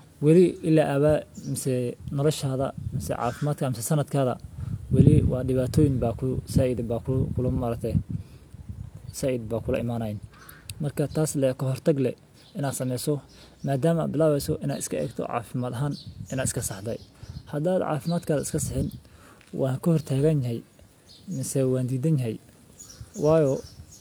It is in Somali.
wali ila abaa mise nolasha mise sanadah diwatoyin badan aya maaragte said kulaimanayan marka kahortag in ad egto oo madama ad bilaweyso cafimad ahaan ad iskasaxdo.